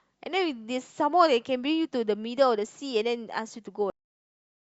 and then we they some more they can bring you to the middle of the sea and then ask you to go